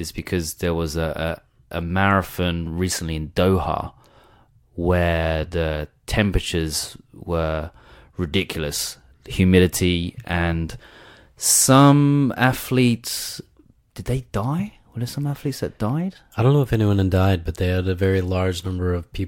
is because there was a, a, a marathon recently in Doha where the temperatures were ridiculous, humidity, and some athletes did they die? Were there some athletes that died? I don't know if anyone had died, but they had a very large number of people